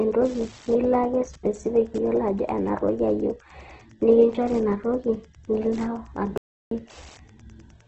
entoki nilo ake iyiolo ajo ena toki ayieu, nikinchori ina toki nilo adupore.